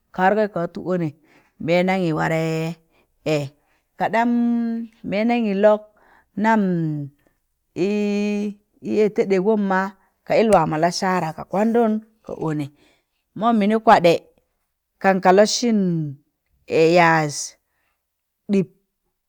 ka wargọị ka watọ ọnẹ nbẹndamị warẹ ẹẹ kaaɗam bẹndam lọk nam ị ẹẹ ta dẹẹgọ ma ka yịị waamọ lasara ka kwandụn ka ọnẹ mọ mịnị kwadẹ kan ka lọsịn yaịz dịp